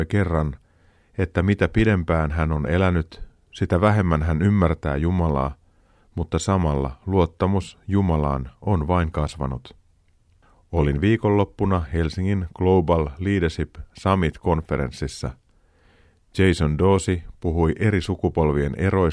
kerran, että mitä pidempään hän on elänyt, sitä vähemmän hän ymmärtää Jumalaa, mutta samalla luottamus Jumalaan on vain kasvanut. Olin viikonloppuna Helsingin Global Leadership Summit-konferenssissa. Jason Dosi puhui eri sukupolvien eroista